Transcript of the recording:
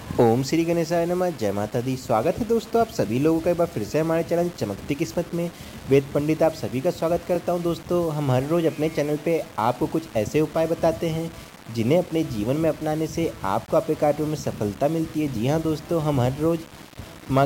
ओम श्री गणेशाय नमः जय माता दी स्वागत है दोस्तों आप सभी लोगों का एक बार फिर से हमारे चैनल चमकती किस्मत में वेद पंडित आप सभी का स्वागत करता हूं दोस्तों हम हर रोज़ अपने चैनल पे आपको कुछ ऐसे उपाय बताते हैं जिन्हें अपने जीवन में अपनाने से आपको आपके कार्यों में सफलता मिलती है जी हाँ दोस्तों हम हर रोज़ माँ